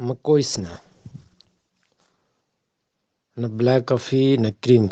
मुक कोइस ना ना व्ल्याक कफि न क्रिम